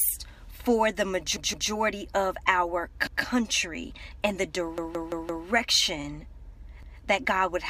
for the majority of our country and the direction that God would